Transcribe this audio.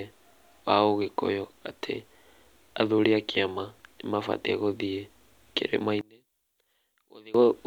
wa ũgĩkũyũ atĩ athuri a kĩama nĩmabatie gũthiĩ kĩrĩmainĩ, gũthiĩ